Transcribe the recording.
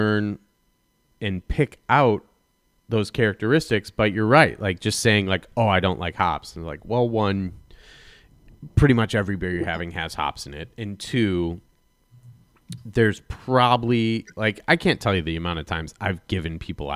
learn and pick out those characteristics. But you're right, like just saying like, oh, I don't like hops, and like, well, one, pretty much every beer you're having has hops in it, and two, there's probably like I can't tell you the amount of times I've given people